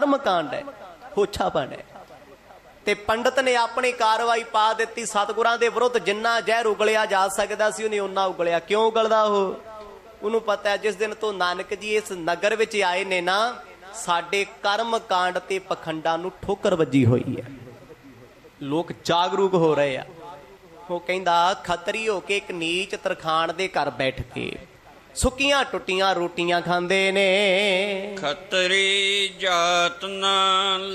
ਕਰਮਕਾਂਡ ਹੈ ਹੋਛਾਪਣ ਹੈ ਤੇ ਪੰਡਤ ਨੇ ਆਪਣੀ ਕਾਰਵਾਈ ਪਾ ਦਿੱਤੀ ਸਤਗੁਰਾਂ ਦੇ ਵਿਰੁੱਧ ਜਿੰਨਾ ਜ਼ਹਿਰ ਉਗਲਿਆ ਜਾ ਸਕਦਾ ਸੀ ਉਹਨੇ ਉਹਨਾਂ ਉਗਲਿਆ ਕਿਉਂ ਉਗਲਦਾ ਉਹ ਉਹਨੂੰ ਪਤਾ ਹੈ ਜਿਸ ਦਿਨ ਤੋਂ ਨਾਨਕ ਜੀ ਇਸ ਨਗਰ ਵਿੱਚ ਆਏ ਨੇ ਨਾ ਸਾਡੇ ਕਰਮ ਕਾਂਡ ਤੇ ਪਖੰਡਾਂ ਨੂੰ ਠੋਕਰ ਵੱਜੀ ਹੋਈ ਹੈ ਲੋਕ ਜਾਗਰੂਕ ਹੋ ਰਹੇ ਆ ਉਹ ਕਹਿੰਦਾ ਖਤਰੀ ਹੋ ਕੇ ਇੱਕ ਨੀਚ ਤਰਖਾਨ ਦੇ ਘਰ ਬੈਠ ਕੇ ਸੁੱਕੀਆਂ ਟੁੱਟੀਆਂ ਰੋਟੀਆਂ ਖਾਂਦੇ ਨੇ ਖਤਰੀ ਜਾਤ ਨਾ